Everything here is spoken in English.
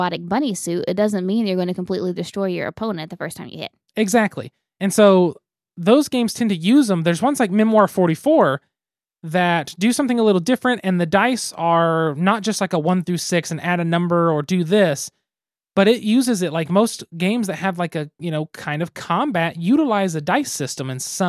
robotic bunny suit, it doesn't mean you're going to completely destroy your opponent the first time you hit. Exactly. And so those games tend to use them. There's ones like Memoir 44 that do something a little different, and the dice are not just like a one through six and add a number or do this, but it uses it like most games that have like a, you know, kind of combat utilize a dice system in some